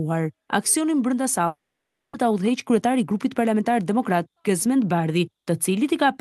shkuar. Aksionin brenda salës pritet a udheq kryetari grupit parlamentar demokrat Gëzmend Bardhi, të cilit i ka